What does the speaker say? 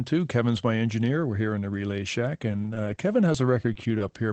into. Kevin's my engineer. We're here in the Relay Shack. And uh, Kevin has a record queued up here